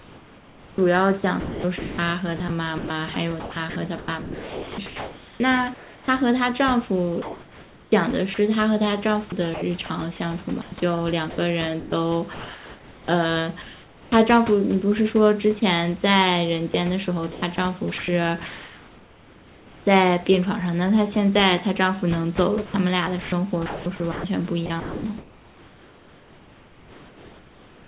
主要讲的就是他和他妈妈，还有他和他爸爸这些事情。那她和她丈夫讲的是她和她丈夫的日常相处嘛？就两个人都，呃，她丈夫，你不是说之前在人间的时候，她丈夫是在病床上，那她现在她丈夫能走了，他们俩的生活就是完全不一样了吗？